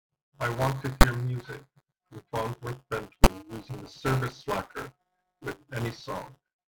I want to hear music from Fonzworth Bentley using the service slacker with any song